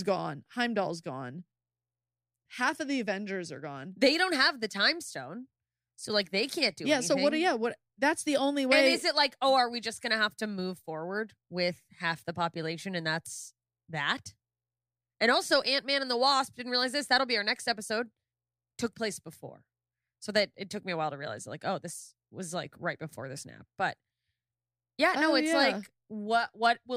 gone. Heimdall's gone. Half of the Avengers are gone. They don't have the time stone. So like they can't do yeah. Anything. So what? Yeah. What? That's the only way. And is it like, oh, are we just going to have to move forward with half the population, and that's that? And also, Ant Man and the Wasp didn't realize this. That'll be our next episode. Took place before, so that it took me a while to realize, like, oh, this was like right before the snap. But yeah, no, oh, it's yeah. like what what will